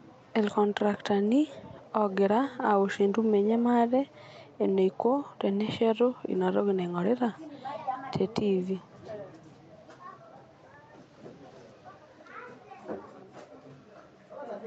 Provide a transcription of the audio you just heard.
ilcontractani ogira aosh entumo enye maate eneiko teneshetu ina toki naingorita te tv